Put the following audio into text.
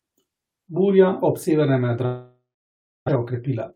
Burja ob severnem Jadranu še okrepila.